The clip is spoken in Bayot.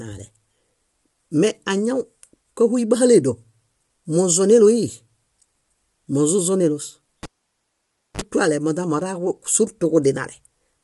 Me añaw káhuy bahale édoṗ, muzunilui, muzuzunilus, depuġutuale moźamora surtuġudinale,